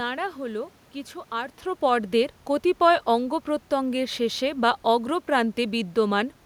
দাঁড়া হলো, কিছু আর্থ্রোপডদের কতিপয় অঙ্গ প্রত্যঙ্গের শেষে বা অগ্রপ্রান্তে, বিদ্যমান